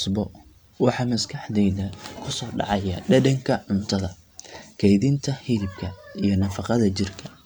cusbo waxa maskaxdayda ku soo dhacaya dhadhanka cuntada, kaydinta hilibka iyo nafaqada jirka.